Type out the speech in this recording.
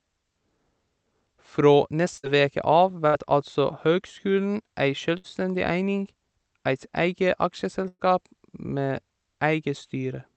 Frå neste veke av vert altså høgskulen ei sjølvstendig eining, eit eige aksjeselskap med eige styre.